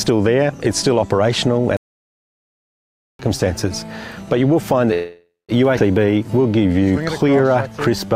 still there, it's still operational and circumstances. But you will find that UHF-CB will give you clearer, crisper,